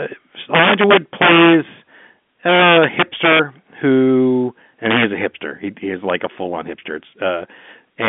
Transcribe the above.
Elijah Wood plays a hipster who, and he is a hipster. He, he is like a full on hipster. Uh,